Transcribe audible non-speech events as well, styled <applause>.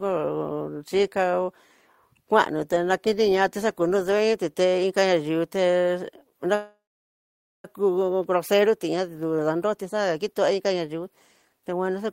ho o xhiká ho kuanoti dakidiñati xaku no té teité naxhiká na yu'úté, naku grocero tiña'a <hesitation> ndoti xa'á, kito inka na yu'ú, tenguan